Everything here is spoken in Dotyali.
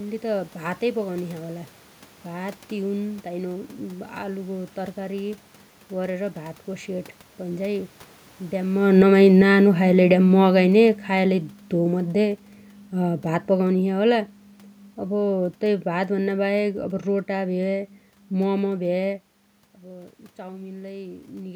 पैल्ली त भातै पकाउनेछ्या होला । भात तिउन ताइनो आलुगो तरकारी अरेर भातको सेट भैन्झाइ ड्याम्म नमाइ नानो खायालै ड्याम्म अगाइने खायालै धो मद्दे भात पगाउन्छ्या होला । अब तै भात भन्नाबाहेक रोटा भ्या मम भ्या चाउमिन लै निगै